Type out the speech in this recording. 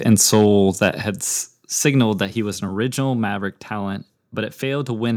and soul that had signaled that he was an original Maverick talent, but it failed to win